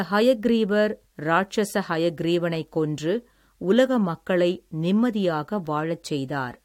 ஹயக்கிரீவர் ராட்சஸ ஹயக்கிரீவனை கொன்று உலக மக்களை நிம்மதியாக வாழச்செய்தார்.